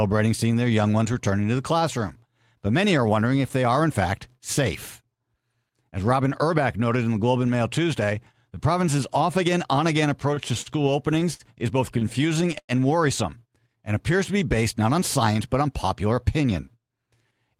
celebrating seeing their young ones returning to the classroom, but many are wondering if they are, in fact, safe. As Robyn Urback noted in the Globe and Mail Tuesday, the province's off again, on again approach to school openings is both confusing and worrisome and appears to be based not on science but on popular opinion.